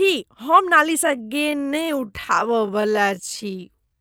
छी, हम नाली सँ गेन् नहि उठाबय वला छी।